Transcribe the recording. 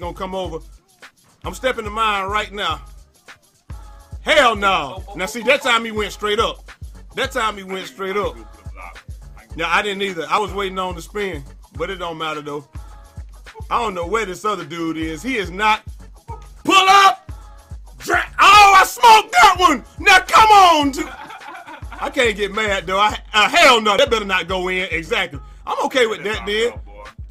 gonna come over. I'm stepping to mine right now. Hell no. Now see, that time he went straight up. That time he went straight up. Now I didn't either. I was waiting on the spin, but it don't matter though. I don't know where this other dude is. He is not. Pull up. oh, I smoked that one. Now come on. I can't get mad though. I uh, hell no. That better not go in. Exactly. I'm okay with that, dude.